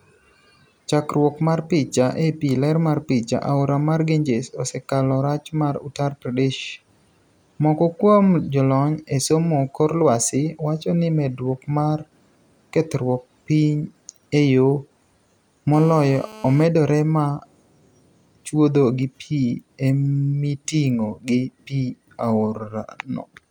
Chakruok mar picha, AP. ler mar picha, Aora mar Ganges osekalo rach mar Uttar Pradesh. Moko kuom jolony e somo kor lwasi wacho ni medruok marmar kethruok piny e yoo Himalaya omedore ma chuodho gi pii emiting'o gi pii aora no.